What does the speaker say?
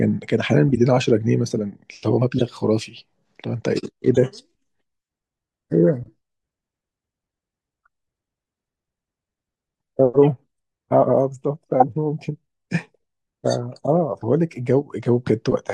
كان كان احيانا بيدينا 10 جنيه مثلا اللي هو مبلغ خرافي لو انت ايه إيه ده؟ ايوه اه اه آه، بالظبط فعلا ممكن ف- اه بقول لك الجو الجو بجد وقتها